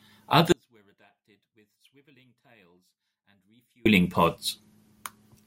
Others refueling pods.